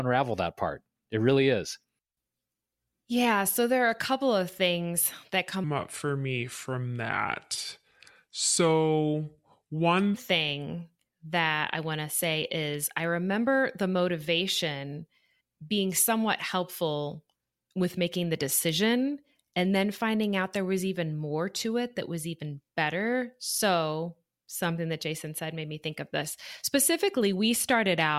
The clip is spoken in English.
unravel that part. It really is. Yeah. So there are a couple of things that come up for me from that. So, one thing that I want to say is I remember the motivation being somewhat helpful with making the decision and then finding out there was even more to it that was even better. So, something that Jason said made me think of this. Specifically, we started out